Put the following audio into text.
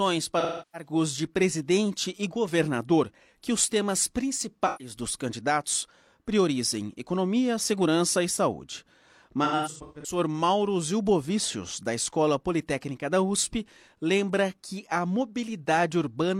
para cargos de presidente e governador que os temas principais dos candidatos priorizem economia, segurança e saúde. Mas o professor Mauro Zilbovicius, da Escola Politécnica da USP, lembra que a mobilidade urbana